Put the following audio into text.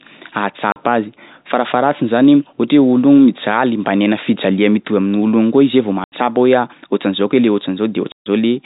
ahatsapa azy, farafaharatsiny zany ohatry hoe olo igny mijaly mba niaina fijalia mitovy amin'olo igny koa i zay vao mahatsapa hoe ah ohatrin'izao kay le ohatrin'izao de ohatrin'izao le